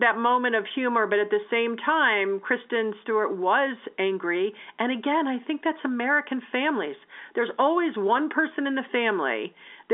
that moment of humor, but at the same time, Kristen Stewart was angry. And again, I think that's American families. There's always one person in the family